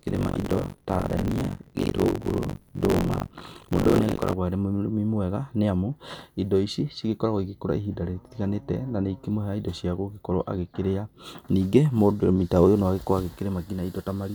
akĩrĩma ĩndo ta ndania, gĩtũngũrũ, ndũma mũndũ ũyũ nĩ agĩkoragwo arĩ mũrĩmi mwega nĩamu ĩndo ici cigĩkoragwo ĩgĩkũra ihinda rĩtiganĩte na nĩ itũmaga ĩndo ciagũgĩkorwo agĩkĩrĩa. Ningĩ mũrĩmi ta ũyũ no agĩkorwo akĩrĩma ngina ĩndo ta marigũ,